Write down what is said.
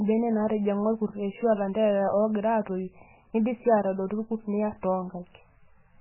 mbenek natijing'a orkurto eshua laterera ogira aatoyu nindim sii atadotu irkurt niyar toonkaik.